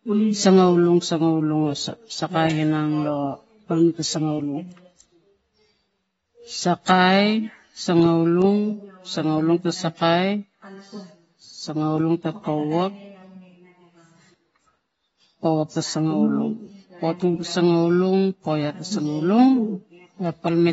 sangaulong sakai ginang lo palmetta sangaulong sakai sangaulong, sangaulong ta sakai, sangaulong ta powak, powak ta sangaulong, potul ta sangaulong, palmet